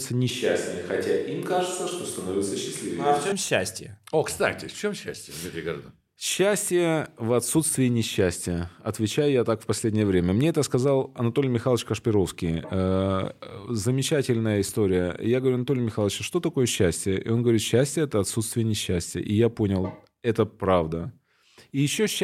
несчастнее, хотя им кажется, что становятся счастливее. Ну а в чем счастье? О, кстати, в чем счастье, Дмитрий Гордон? Счастье в отсутствии несчастья. Отвечаю я так в последнее время. Мне это сказал Анатолий Михайлович Кашпировский. Э, замечательная история. Я говорю, Анатолий Михайлович, а что такое счастье? И он говорит, счастье – это отсутствие несчастья. И я понял, это правда. И еще